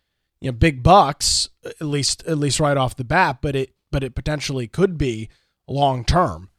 you know big bucks at least at least right off the bat, but it but it potentially could be long term.